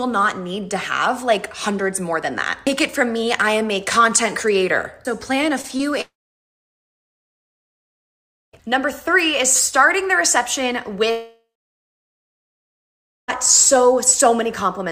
not need to have like hundreds more than that. Take it from me, I am a content creator. So plan a few Number three is starting the reception with got so, so many compliments